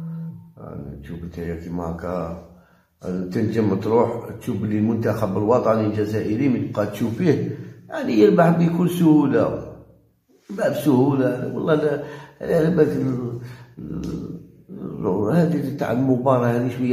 التوب تاعي كيما هكا تنجم تروح تشوف لي المنتخب الوطني الجزائري من تبقى تشوف فيه يعني يربح بكل سهوله باب سهوله والله على بالك هادي تاع المباراه هادي شويه